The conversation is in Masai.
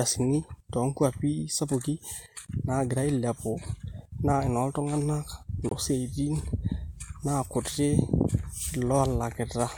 ardasini toonkuapi sapuki naagira aailepu naa inooltung'anak loosiaitin naa kuti iloolakilak